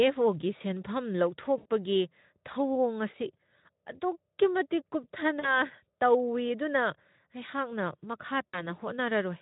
ꯁꯦꯟꯐꯝ ꯂꯧꯊꯣꯛꯄꯒꯤ ꯊꯧꯋꯣꯡ ꯑꯁꯤ ꯑꯗꯨꯛꯀꯤ ꯃꯇꯤꯛ ꯀꯨꯞꯊꯅ ꯇꯧꯢ ꯑꯗꯨꯅ ꯑꯩꯍꯥꯛꯅ ꯃꯈꯥ ꯍꯣꯠꯅꯔꯔꯣꯏ ꯫